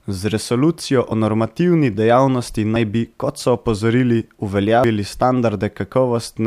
Z resolucijo o normativni dejavnosti naj bi, kot so opozorili, uveljavili standarde kakovostne